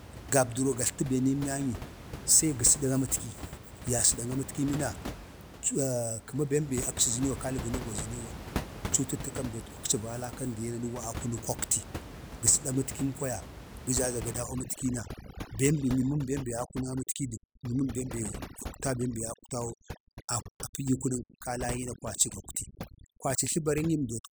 gabdəro gatlata pədku gabdəro gatləta amatki ya sədən amətki məna kəma bem be akci zənawa ma, kalgənən gwa zənə wa ma, kalgənən gwa ənəwa, cuttəkam dotku valakan diyee nanuuwa akunək kwakwti gə səda əmətkim kwaya gə jaa za gə dahwaəmtki na bem, nyəmən bem be akunən amətki na ukta bembe awktawo apədyi, ii kunə kalanyi na kwaci gakwti. kwaci tləbarənyi,